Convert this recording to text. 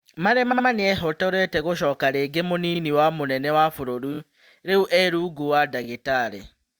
Malima nĩehotorete gũcoka rĩngĩ mũnini wa mũnene wa bũrũri, rĩu e-rungu wa Ndagitarĩ.